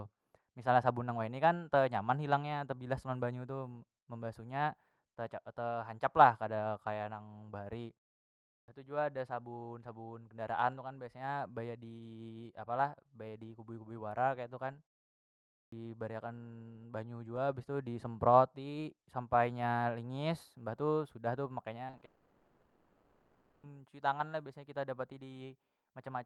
misalnya sabun nang wahini kan tenyaman hilangnya tebilas lawan banyu tu membasuhnya te- tehancap lah kada kaya nang bahari imbah tu jua ada sabun- sabun kendaraan tu kan baya di apalah baya di kubui- kubui wara ketu kan di bari akan banyu jua bistu di semproti sampai nya lingis mbah tu sudah tu makanya ketu sabun cuci tangan lah biasanya kita dapati di macam-